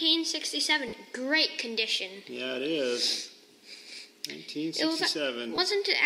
1967. Great condition. Yeah, it is. 1967. It was, wasn't it